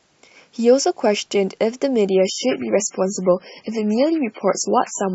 he also questioned if the media should be responsible if IT merely reports what someone